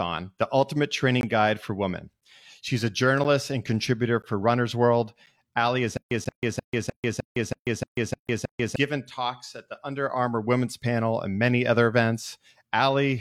the ultimate training guide for women. She's a journalist and contributor for Runner's World. Allie is given talks at the Under Armour Women's Panel and many other events. Allie